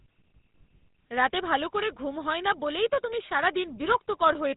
রাতে ভালো ঘুম হয় না বলেই তো তুমি সারাদিন বিরক্তকর হয়ে